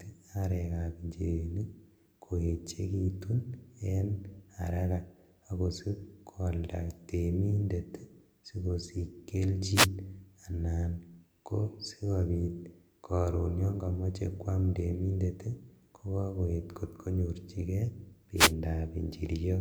arekab injirenik koechekitun en haraka ak kosib kwalda temindet sikosich keljin anan kosikobit koron yon komoche si kwam bendo inendet ii kokokoet kor konyorjigee bendab injiriot.